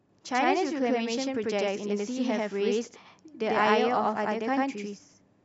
China's reclamation projects in the sea have raised the ire of other countries